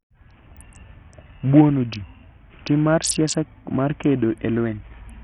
Buono Ji: Tim mar siasa mar kedo e lweny